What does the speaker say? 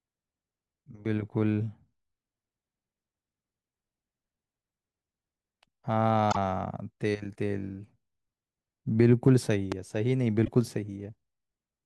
बिल्कुल हाँ तेल तेल बिल्कुल सही है सही नहीं बिल्कुल सही है